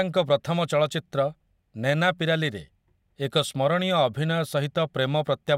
ପ୍ରଥମ ଚଳଚ୍ଚିତ୍ର 'ନେନାପିରାଲି' ରେ ଏକ ସ୍ମରଣୀୟ ଅଭିନୟ ସହିତ ପ୍ରେମ